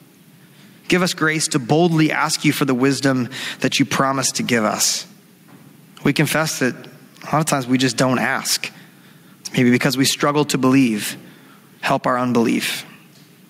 Give us grace to boldly ask you for the wisdom that you promised to give us. We confess that a lot of times we just don't ask, maybe because we struggle to believe. Help our unbelief.